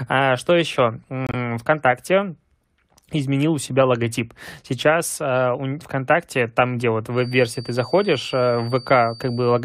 А что еще? ВКонтакте изменил у себя логотип. Сейчас э, ВКонтакте, там, где вот в версии ты заходишь, э, в ВК как бы